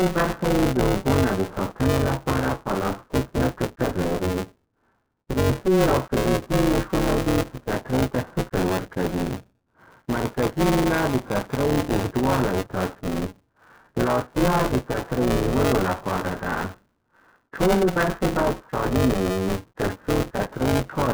برخه یې د اوبو نه د ساتنې لپاره پلاستیک يا ټوکر لري. رېښې یا فلزي میخونه دي چې چترۍ ته شکل ورکوي. مرکزي ميله د چترۍ اوږدوالى ټاکي. لاسيه د چترۍ نیولو لپاره ده. ټولې برخې باید سالمې وي؛ تر څو چترۍ کار